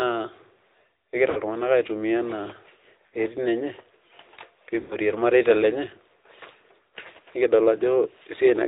kegira ltunganak aitumia anaa siatin enye pingurie irmareita lenye nikidol ajo esiai